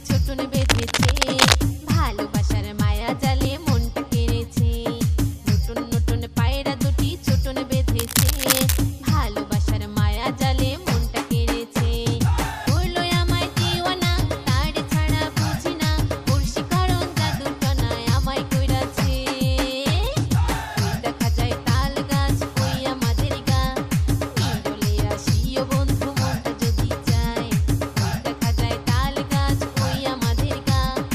Chhoton Veda